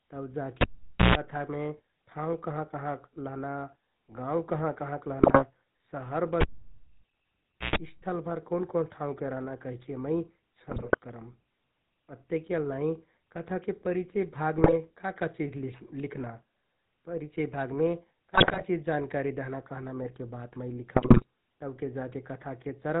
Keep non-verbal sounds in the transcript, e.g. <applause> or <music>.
तौ जाके कथामे ठाउँ कहाँ कहाँक लहना, गाउँ कहाँ कहाँक लहना, शहर स्थलभर कौन कौन ठाउँके रहना कहिके मै छनौंट करम । अत्तेकेल नाइ कथाके परिचय भागमे का का चिझ <hesitation> लिख्‍ना । परिचय भागमे का का चिज जानकारी दहना कहना मेरके बात मै लिखम । तौके जाके कथाके चरम